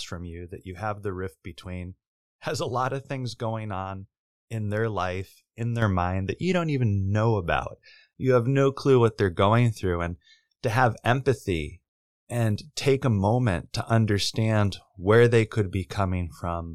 from you that you have the rift between has a lot of things going on in their life, in their mind that you don't even know about. You have no clue what they're going through. And to have empathy and take a moment to understand where they could be coming from